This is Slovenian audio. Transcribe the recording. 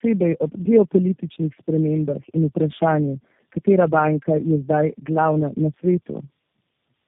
posebej ob geopolitičnih spremembah in vprašanju, katera banka je zdaj glavna na svetu?